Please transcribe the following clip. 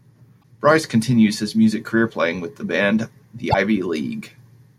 Brice continues his music career playing with the band 'The Ivy League'.